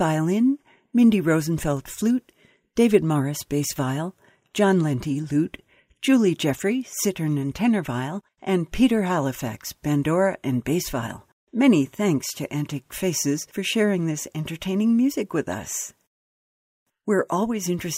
violin, Mindy Rosenfeld flute, David Morris bass viol, John Lenti lute, Julie Jeffrey cittern and tenor viol, and Peter Halifax bandora and bass viol. Many thanks to Antic Faces for sharing this entertaining music with us. We're always interested